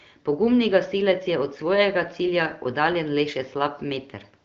Pogumni gasilec je od svojega cilja oddaljen le še slab meter.